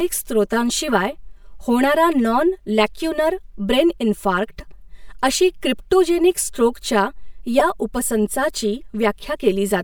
स्त्रोतांशिवाय होणारा non lacunar brain infarct, अशी cryptogenic स्ट्रोकच्या ह्या उपसंचाची व्याख्या केली